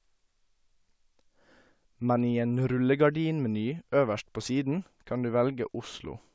Men i en rullegardinmeny øverst på siden kan du velge Oslo.